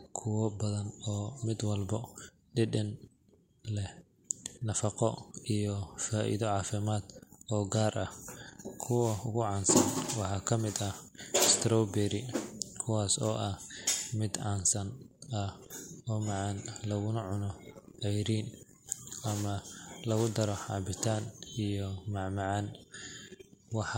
kuwo badan oo mid walba leh dhadhan, nafaqo, iyo faa’iido caafimaad oo gaar ah. Kuwa ugu caansan waxaa ka mid ah strawberries, kuwaas oo ah mid casaan ah oo macaan laguna cuno ceyriin ama lagu daro cabitaan iyo macmacaan. Waxaa